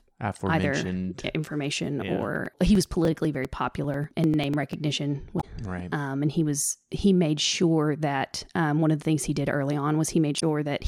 either information yeah. or he was politically very popular and name recognition Right. Um, and he was he made sure that um, one of the things he did early on was he made sure that